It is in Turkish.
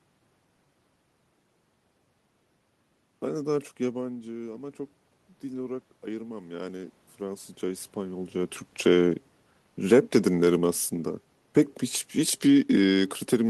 Ben de daha çok yabancı ama çok dil olarak ayırmam. Yani Fransızca, İspanyolca, Türkçe, rap de dinlerim aslında. Pek hiç, hiçbir e, kriterim